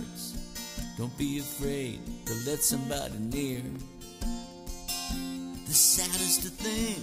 hurts, don't be afraid to let somebody near. The saddest of things